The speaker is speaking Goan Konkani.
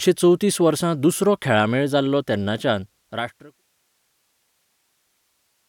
चवतीस वर्सा दुसरो खेळांमेळ जाल्लो तेन्नाच्यान, राष्ट्रकुल खेळांच्या चार सोडल्यार हेर सगळ्या